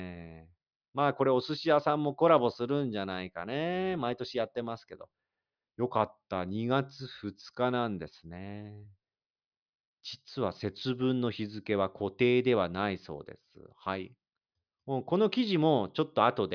ね。まあこれお寿司屋さんもコラボするんじゃないかね。毎年やってますけど。よかった。2月2日なんですね。実は節分の日付は固定ではないそうです。はい。もうこの記事もちょっと後